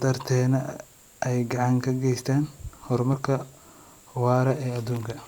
darteedna ay gacan ka geystaan ??horumarka waara ee adduunka.